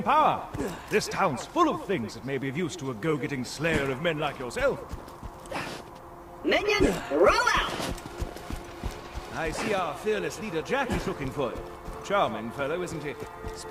power. This town's full of things that may be of use to a go-getting slayer of men like yourself. Minions, roll out! I see our fearless leader Jack is looking for you. Charming fellow, isn't he?